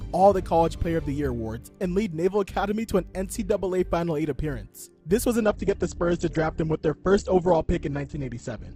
all the College Player of the Year awards and lead Naval Academy to an NCAA Final 8 appearance. This was enough to get the Spurs to draft him with their first overall pick in 1987.